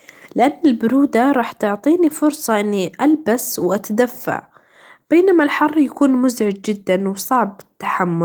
، لأن البروده راح تعطيني فورصه أني البس وأتدفى ، بينما الحر يكون مزعچ چدا وصعب في التحمول